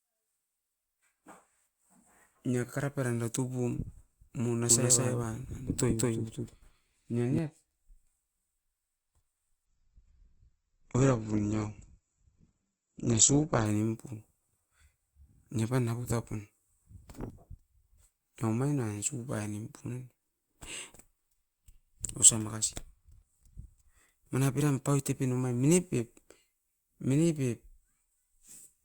Nia kakara pairan da tupum mo nasai evan ait motoi utup, nio niat oira pun niau. Nia supai nimpu, nia pan naputapun. Deumai na isupai nimpu noim, osa makasi. Manap eram pau tepen omai mine pep, mine pep